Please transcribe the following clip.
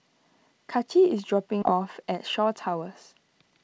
Kaci is dropping off at Shaw Towers